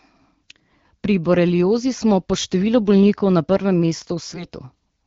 Pri boreliozi smo po številu bolnikov na prvem mestu v svetu.